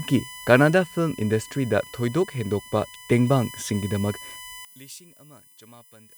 ꯀꯟꯅꯗꯥ film ꯏꯟꯗꯁꯇ꯭ꯔꯤꯗ ꯊꯣꯏꯗꯣꯛ ꯍꯦꯟꯗꯣꯛꯄ ꯇꯦꯡꯕꯥꯡꯁꯤꯡꯒꯤꯗꯃꯛ ꯂꯤꯁꯤꯡ ꯑꯃ ꯆꯃꯥꯄꯟ